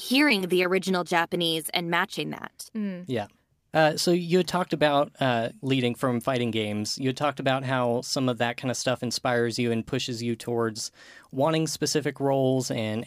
hearing the original Japanese and matching that. Mm. Yeah. Uh, so you had talked about uh, leading from fighting games. You had talked about how some of that kind of stuff inspires you and pushes you towards wanting specific roles and